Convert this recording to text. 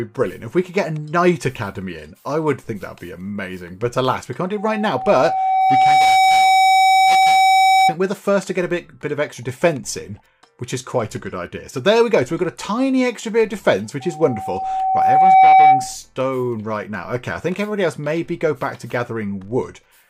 be brilliant. If we could get a Knight Academy in, I would think that would be amazing. But alas, we can't do it right now. But we can get our tower. Okay, I think we're the first to get a bit, bit of extra defence in, which is quite a good idea. So there we go. So we've got a tiny extra bit of defence, which is wonderful. Right, everyone's grabbing stone right now. Okay, I think everybody else maybe go back to gathering wood.